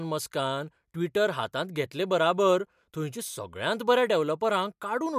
मस्कान Twitter हातांत घेतले बराबर थंयच्या सगळ्यांत बऱ्या डॅव्हलपरांक काडून